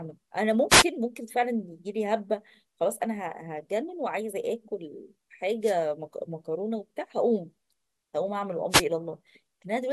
انا ممكن ممكن فعلا يجي لي هبه خلاص انا ه- هتجنن وعايزه اكل حاجه مك... مكرونه وبتاع هقوم هقوم اعمل وامري الى الله لكن انا دلوقتي